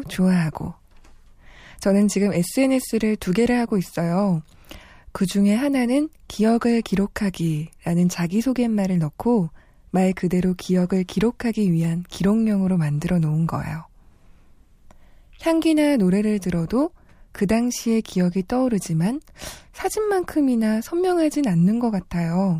좋아하고. 저는 지금 SNS를 두 개를 하고 있어요. 그 중에 하나는 기억을 기록하기라는 자기소개말을 넣고 말 그대로 기억을 기록하기 위한 기록용으로 만들어 놓은 거예요. 향기나 노래를 들어도 그 당시의 기억이 떠오르지만 사진만큼이나 선명하진 않는 것 같아요.